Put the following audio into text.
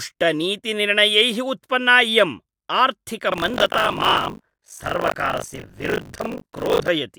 दुष्टनीतिनिर्णयैः उत्पन्ना इयम् आर्थिकमन्दता मां सर्वकारस्य विरुद्धं क्रोधयति।